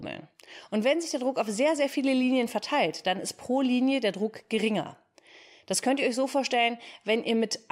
Kurbeln. Und wenn sich der Druck auf sehr, sehr viele Linien verteilt, dann ist pro Linie der Druck geringer. Das könnt ihr euch so vorstellen, wenn ihr mit